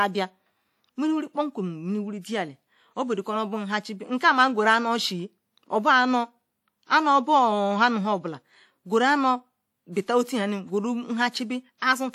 na bia mini wiri dieli ba mini kponkwem nkalam anu guru anu shil anu bo han dom guru amu beta otu aka guru azun